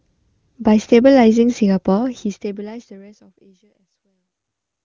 by stabilising Singapore he stabilised the rest of Asia as well